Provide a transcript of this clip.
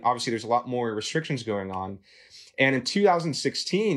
obviously there's a lot more restrictions going on. And in 2016,